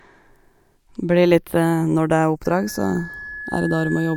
Blir litt, når det er oppdrag, så er det da det må